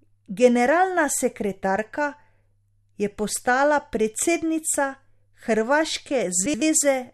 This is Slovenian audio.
Generalna sekretarka je postala predsednica hrvaške zveze